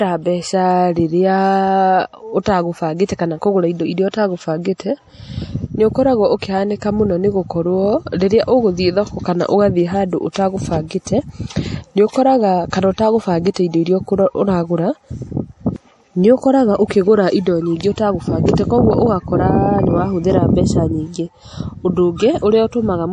mbeca rĩrĩa ũtagũbangĩte kana kũgũra indo irĩa ũtagũbangĩte, nĩ ũkoragwo ũkĩhanĩka mũno nĩ gũkorwo, rĩrĩa ũgũthiĩ thoko kana ũgathiĩ handũ ũtagũbangĩte, nĩ ũkoraga kana ũtagũbangĩte indo irĩa ũragũra, nĩ ũkoraga ũkĩgũra indo nyingĩ ũtagabũngĩte. Kũguo ũgakora nĩ wahũthĩra mbeca nyingĩ. Ũndũ ũngĩ ũrĩa ũtũmaga